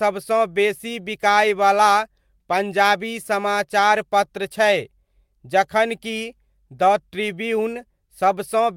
सबसँ बेसी बिकाइवला पञ्जाबी समाचार पत्र छै जखन कि द ट्रिब्यून सबसँ